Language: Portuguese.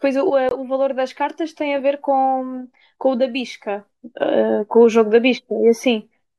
depois o, eh, o valor das cartas tem a ver com, com o da bisca, eh, com o jogo da bisca, e assim.